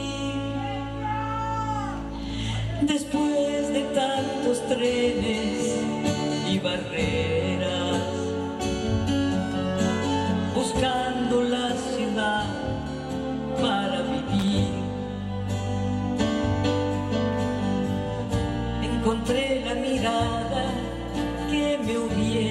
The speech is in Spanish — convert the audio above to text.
buscando la ciudad para vivir. Encontré la mirada que me hubiera